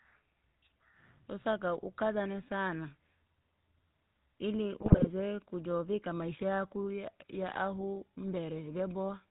nosaka ukazana sana. Iri uweze kujaovika maisha iya- iya- ahu mbere vyaboha.